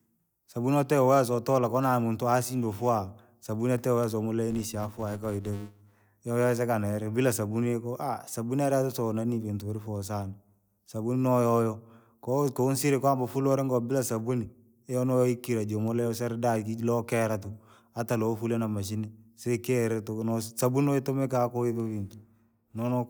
sabuni wote uwezo utola kona muntu asindwa ufwala, sabuni yate uwezo mulainisha afu akaidevi, yawezekana ili bila sabuni koo sabuni ilaza so nanii vintu vili foo sana. Sabuni noyoyo, koo- koonsile kwamba ufule ile ngoo bila sabuni, iyo noikile jomule saldakire kijilokela tuku, ata lofula na mashine, sikile tuku no sabuni noitumika koivovintu,